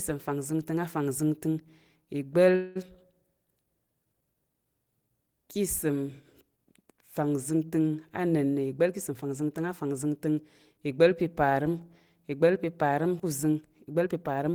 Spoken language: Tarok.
ìsəm fangzəngtəng afangzəngtəng, ìgbá̱l pa̱ parəm, ìgbá̱l pa̱ parəm ka̱ zəng, ìgbá̱l pa̱ parəm